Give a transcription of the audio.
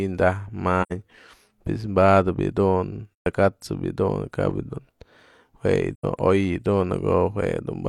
dajë manyë pues badëpëp yë dun, takat'sap yë dun cap yë dun, jue